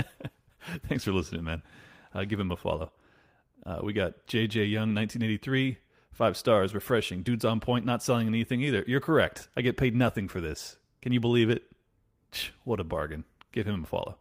thanks for listening, man. Uh, give him a follow. Uh, we got JJ Young, 1983." Five stars, refreshing. Dude's on point, not selling anything either. You're correct. I get paid nothing for this. Can you believe it? What a bargain. Give him a follow.